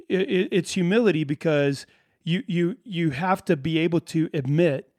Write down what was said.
it's humility because you you you have to be able to admit